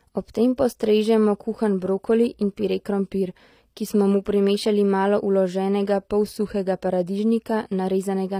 Ob tem postrežemo kuhan brokoli in pire krompir, ki smo mu primešali malo vloženega pol suhega paradižnika, narezanega